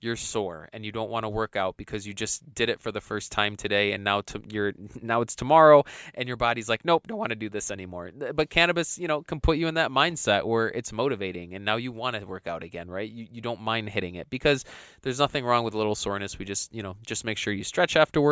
you're sore and you don't want to work out because you just did it for the first time today and now to you're now it's tomorrow and your body's like nope don't want to do this anymore but cannabis you know can put you in that mindset where it's motivating and now you want to work out again right you, you don't mind hitting it because there's nothing wrong with a little soreness we just you know just make sure you stretch afterwards